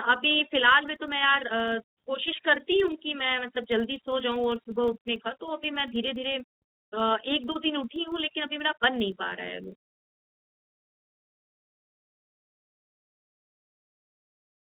अभी फिलहाल में तो मैं यार अ, कोशिश करती हूँ कि मैं मतलब जल्दी सो जाऊं और सुबह उठने का तो अभी मैं धीरे धीरे एक दो दिन उठी हूँ लेकिन अभी मेरा बन नहीं पा रहा है